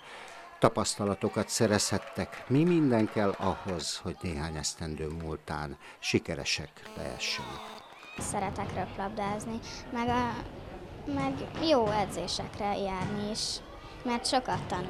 Tapasztalatokat szerezhettek. Mi minden kell ahhoz, hogy néhány esztendő múltán sikeresek lehessenek? Szeretek röplabdázni, meg, a, meg jó edzésekre járni is, mert sokat